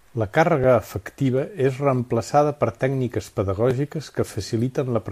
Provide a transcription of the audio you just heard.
La càrrega afectiva és reemplaçada per tècniques pedagògiques que faciliten